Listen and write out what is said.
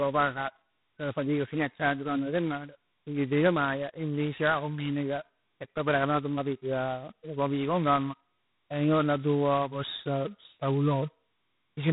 papà ca fatic fin 'e tardi, ij nun 'e veg maje. E invece 'a dummeneca è proprio 'na jurnat ca m' piglio con calma, è nu juorn arò m' poss sta cu loro. Dicimm